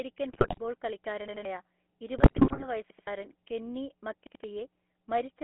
American football കളിക്കാരനായ ഇരുപത്തിമൂന്ന് വയസ്സുകാരൻ കെന്നി മക്കിൻലിയെ മരിച്ച